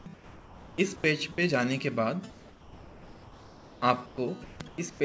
इस पेज पे जाने के बाद आपको इस